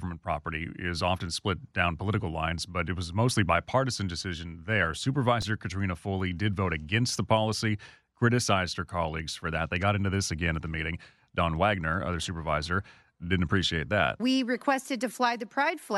government property is often split down political lines, but it was mostly bipartisan decision there. Supervisor Katrina Foley did vote against the policy, criticized her colleagues for that. They got into this again at the meeting. Don Wagner, other supervisor, didn't appreciate that. We requested to fly the pride flag.